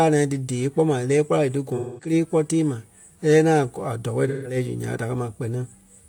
naa dí dee kpɔ́ ma e lɛ́ɛ kpɔ́ la zu dí gɔ̃ɔ̂ŋ kélee kpɔ́ tee ma e lɛɛ nɔ a gɔ- tɔ̂ɔ lɛɛ zu nya ɓé da kɛ́ ma kpenɛŋ.